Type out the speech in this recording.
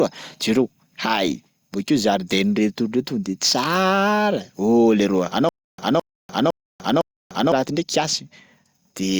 jereo hay! Bôkeo zaridain'reto olo reto to de tsara. Oh leroa anao raha ty ndraiky kiasy. De